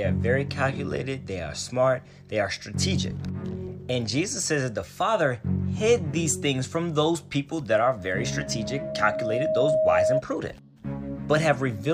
are very calculated, they are smart, they are strategic. And Jesus says that the Father hid these things from those people that are very strategic, calculated, those wise and prudent, but have revealed